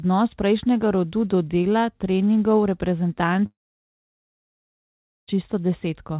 Odnos prejšnjega rodu do dela, treningov, reprezentance čisto desetko.